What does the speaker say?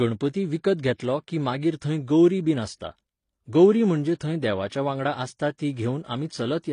गणपती विकत घेतलो की मागीर थंय गौरी बीन आसता. गौरी म्हणजे थंय देवाच्या वांगडा आसता ती घेवन आमी चलत